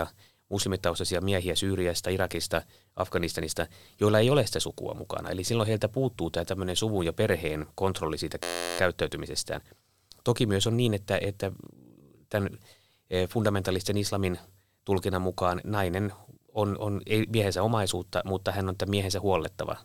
muslimitaustaisia miehiä Syyriasta, Irakista, Afganistanista, joilla ei ole sitä sukua mukana. Eli silloin heiltä puuttuu tämä tämmöinen suvun ja perheen kontrolli siitä käyttäytymisestään. Toki myös on niin, että, että tämän e, fundamentalisten islamin tulkinnan mukaan nainen on, on ei miehensä omaisuutta, mutta hän on tämän miehensä huollettava.